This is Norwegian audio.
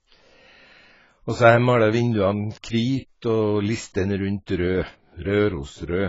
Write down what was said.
Og så har jeg malt vinduene kvit og listene rundt rød, Rørosrød.